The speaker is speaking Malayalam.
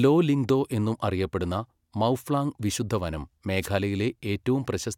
ലോ ലിംഗ്ദോ എന്നും അറിയപ്പെടുന്ന മൗഫ്ലാംഗ് വിശുദ്ധ വനം മേഘാലയയിലെ ഏറ്റവും